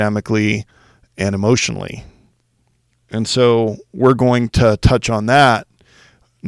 academically and emotionally. And so we're going to touch on that